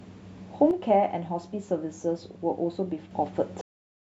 home care and hospice services will also beef offered